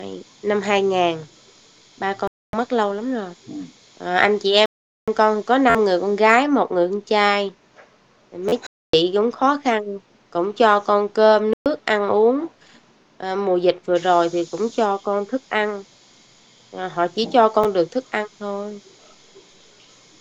năm 2000 ba con mất lâu lắm rồi ừ. à, anh chị em con có 5 người con gái một người con trai mấy chị cũng khó khăn cũng cho con cơm nước ăn uống à, mùa dịch vừa rồi thì cũng cho con thức ăn à, họ chỉ cho con được thức ăn thôi